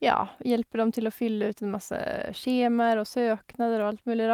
Ja, hjelper dem til å fylle ut en masse skjemaer og søknader og alt mulig